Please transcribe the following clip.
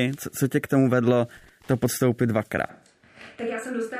Co, co tě k tomu vedlo to podstoupit dvakrát? Tak já jsem dostala